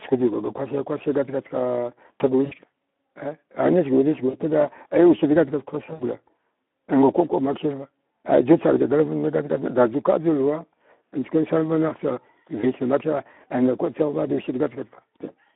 skwadwika kwasi gatgatka tagwiske a anisgawir nisgawir taga ai wisirda gatgatka kwasai gole nga kuə-kuə maksirva juchakda galvanne gatgatna daraju kaə julwa njkansanva nahcha vyachan maksire aya nga kuəchagva dawiska da gatgatka